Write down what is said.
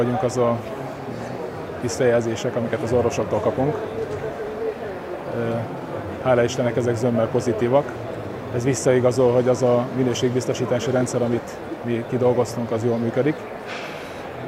vagyunk, az a visszajelzések, amiket az orvosoktól kapunk. Hála Istennek ezek zömmel pozitívak. Ez visszaigazol, hogy az a minőségbiztosítási rendszer, amit mi kidolgoztunk, az jól működik.